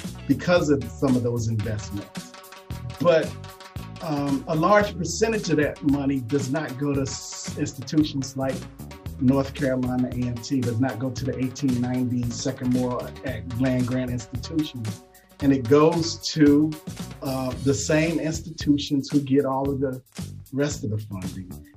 because of some of those investments. But um, a large percentage of that money does not go to institutions like North Carolina A&T, does not go to the 1890 Second Morrill Act land grant institutions. And it goes to uh, the same institutions who get all of the rest of the funding.